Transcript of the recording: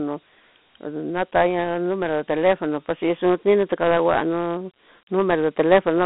nataya n ero de telefono, pues si xun tino ta kadanguano n ero de telefono